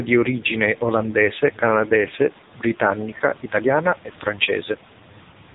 di origine olandese, canadese, britannica, italiana e francese.